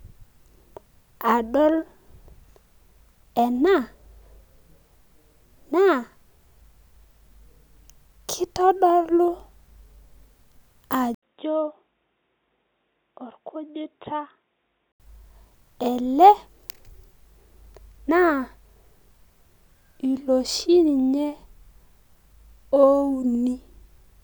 adol ena ,naa kitodolu ajo orkujuta ele, naa iloshi ninye ouni.